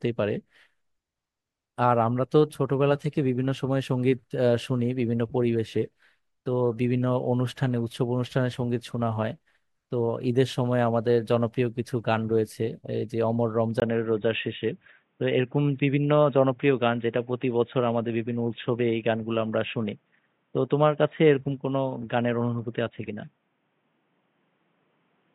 হতেই পারে আর আমরা তো ছোটবেলা থেকে বিভিন্ন সময় সঙ্গীত আহ, শুনি বিভিন্ন পরিবেশে তো বিভিন্ন অনুষ্ঠানে উৎসব অনুষ্ঠানে সঙ্গীত শোনা হয় তো ঈদের সময় আমাদের জনপ্রিয় কিছু গান রয়েছে এই যে অমর রমজানের রোজার শেষে তো এরকম বিভিন্ন জনপ্রিয় গান যেটা প্রতি বছর আমাদের বিভিন্ন উৎসবে এই গানগুলো আমরা শুনি তো তোমার কাছে এরকম কোনো গানের অনুভূতি আছে কিনা